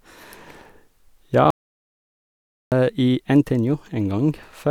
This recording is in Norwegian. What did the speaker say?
Ja, i NTNU en gang